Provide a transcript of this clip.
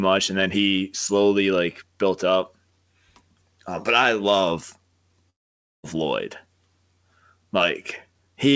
much. And then he slowly like built up. Uh, but I love, Lloyd. Like